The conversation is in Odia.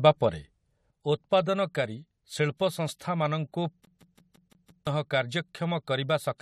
ହେବାପରେ ଉତ୍ପାଦନକାରୀ ଶିଳ୍ପସଂସ୍ଥାମାନଙ୍କୁ ପୁନଃ କାର୍ଯ୍ୟକ୍ଷମ କରିବା ସକାଶେ